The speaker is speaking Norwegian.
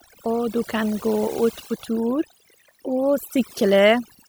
Og du kan gå ut på tur og sykle